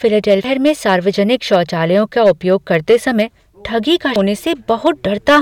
Philadelphia शहर में सार्वजनिक शौचालयों का उपयोग करते समय ठगी का होने से बहुत डरता